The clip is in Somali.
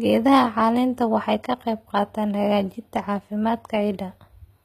Geedaha caleenta waxay ka qayb qaataan hagaajinta caafimaadka ciidda.